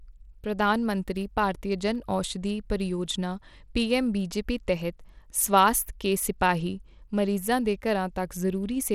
ਪ੍ਰਧਾਨ ਮੰਤਰੀ ਭਾਰਤੀਯ ਜਨਔਸ਼ਧੀ ਪਰਿਯੋਜਨਾ ਪੀਐੱਮਬੀਜੇਪੀ ਤਹਿਤ ਸਵਾਸਥ ਕੇ ਸਿਪਾਹੀ ਮਰੀਜ਼ਾਂ ਦੇ ਘਰਾਂ ਤੱਕ ਜ਼ਰੂਰੀ